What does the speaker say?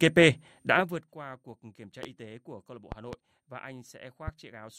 KP đã vượt qua cuộc kiểm tra y tế của câu lạc bộ Hà Nội và anh sẽ khoác chiếc áo